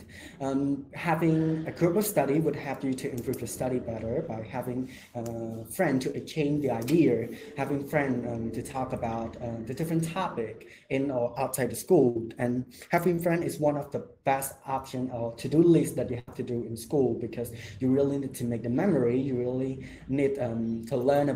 Um, having a group of study would help you to improve your study better by having a uh, friend to exchange the idea, having friend um, to talk about uh, the different topic in or outside the school. And having friend is one of the best option or to-do list that you have to do in school because you really need to make the memory. You really need um, to learn